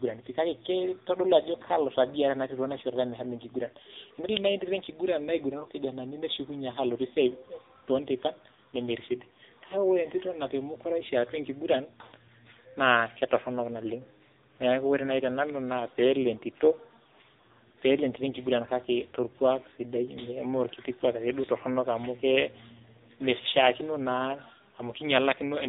enkiguran kake keitodolu ajo kalo tabia eeta ena tito naishoritae meshomo enkiguran ,amu tenelo naaji entito ake enkiguran orkijanani neshukunye alotu esiai too nteipan nemeti shida kake ore entito naapiki mukuraisho atua enkiguran naa keitoronok naleng ,neeku ore naaji tenanu naa peelo entito enkiguran kake torkuak sidai mee ake orkiti kuak toronok amu meishakino naa amu keinyalakino